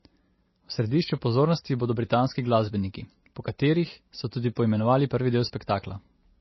V središču pozornosti bodo britanski glasbeniki, po katerih so tudi poimenovali prvi del spektakla.